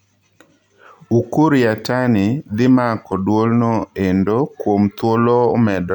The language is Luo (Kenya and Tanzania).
Ukur Yatani dhii mako duolno endo kuom thuolo umedore